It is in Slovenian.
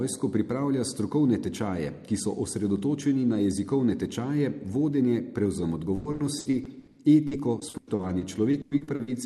vojsko pripravlja strokovne tečaje, ki so osredotočeni na jezikovne tečaje, vodenje, prevzem odgovornosti, etiko, spoštovanje človekovih pravic